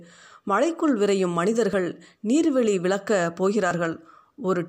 மழைக்குள் விரையும் மனிதர்கள் நீர்வெளி விளக்க போகிறார்கள் ஒரு